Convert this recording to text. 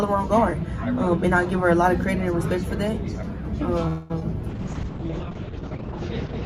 around guard. Um, and I give her a lot of credit and respect for that. Um,